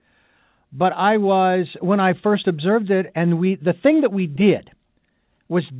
but I was when I first observed it, and we the thing that we did was